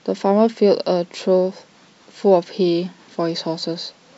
the farmer filled A trough full of hay for his horses